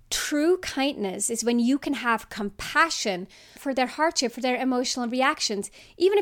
True kindness is when you can have compassion for their hardship, for their emotional reactions, even